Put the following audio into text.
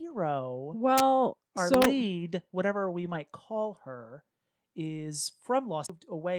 hero, well, our so... lead, whatever we might call her, is from Los moved away